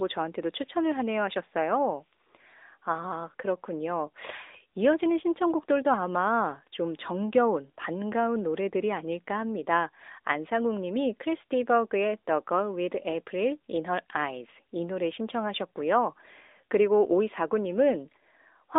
저한테도 추천을 하네요 하셨어요. 아, 그렇군요. 이어지는 신청곡들도 아마 좀 정겨운, 반가운 노래들이 아닐까 합니다. 안상욱 님이 크리스티버그의 The Girl with April in Her Eyes 이 노래 신청하셨고요. 그리고 5249님은